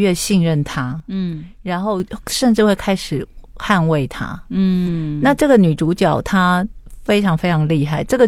越信任他。嗯，然后甚至会开始捍卫他。嗯，那这个女主角她非常非常厉害。这个